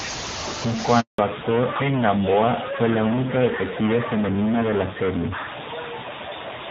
Y cuando actuó en "Gamboa", fue la única detective femenina de la serie.